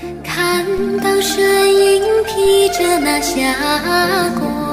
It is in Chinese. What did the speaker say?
看到身影披着那霞光，